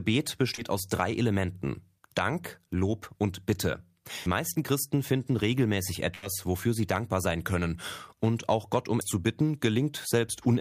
Gebet besteht aus drei Elementen: Dank, Lob und Bitte. meisten Christen finden regelmäßig etwas, wofür sie dankbar sein können. Und auch Gott um zu bitten, gelingt selbst